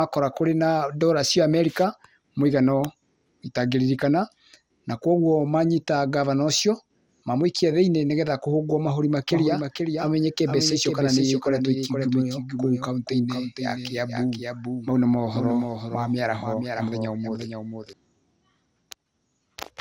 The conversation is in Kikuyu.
makora kũrĩ na dora cia Amerika mũigana itangĩririkana, na koguo manyita ngavana ũcio, mamũikia thĩinĩ nĩgetha kũhũngwo mahũri makĩria amenyeke mbeca icio kana nĩ iria ikoretwo ikĩungumio kũu kauntĩ-inĩ ya Kĩambu. Mau nĩ mohoro ma mĩaraho ya ũmũthĩ.